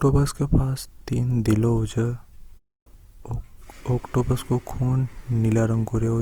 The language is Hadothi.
ऑक्टोपस के पास तीन दिल होवे छ। ऑक्टोपस को खून नीला रंग को रेवे